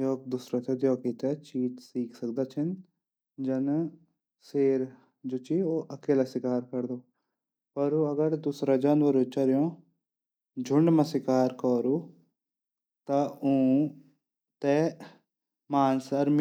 यू दूशर थै देखी चीज सीख सकदा छन। जन शेर जू अकेला शिकार करदू। और अगर वू झूण मा शिकार कौरू त ऊथै मांस